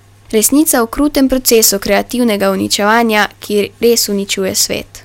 Resnica o krutem procesu kreativnega uničevanja, ki res uničuje svet.